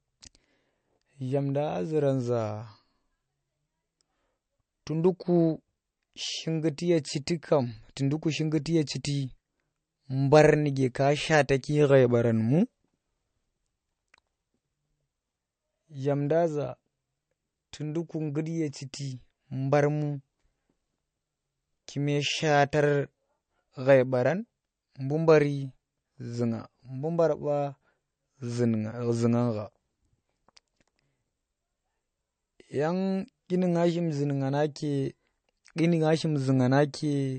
zhamnda a zuran za tu nduku shi ngguti ye chiti kam bar nuke ka shaataki ghai baran mu? zhamnda za ku nduku nggut ye chiti barmu?kume shatar ghai baaran mbu baari zu ngga mbuu barba zu nggan gha yang ndyinu ngga zun ngga nake